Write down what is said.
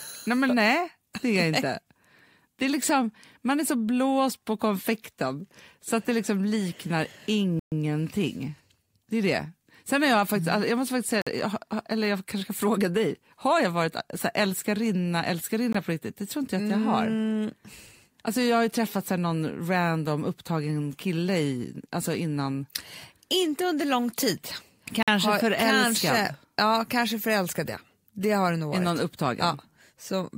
nej, men nej, det är jag inte. Det är liksom, man är så blåst på konfekten så att det liksom liknar ingenting. Det är det. Sen har jag faktiskt, mm. jag måste faktiskt säga, eller jag kanske ska fråga dig, har jag varit så här, älskarinna, älskarinna på riktigt? Det tror inte jag att jag har. Mm. Alltså jag har ju träffat så här, någon random upptagen kille i, alltså innan. Inte under lång tid. Kanske förälskad. Kanske Ja, kanske förälskad ja. Det har det nog varit. Är någon upptagen? Ja, så,